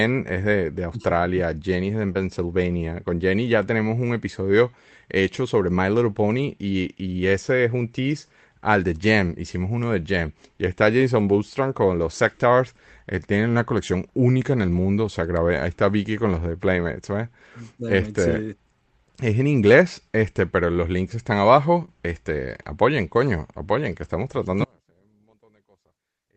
Ben es de, de Australia, Jenny es de Pennsylvania. Con Jenny ya tenemos un episodio hecho sobre My Little Pony y, ese es un tease al de Gem. Hicimos uno de Gem. Y está Jason Bootstrap con los Sectars. Eh, tienen una colección única en el mundo. O sea, grabé. Ahí está Vicky con los de Playmates. este, Es en inglés, este, pero los links están abajo. Este, apoyen, coño, apoyen, que estamos tratando